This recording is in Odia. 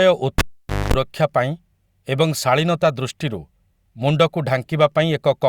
ସୁରକ୍ଷା ପାଇଁ ଏବଂ ଶାଳୀନତା ଦୃଷ୍ଟିରୁ, ମୁଣ୍ଡକୁ ଢାଙ୍କିବାପାଇଁ ଏକ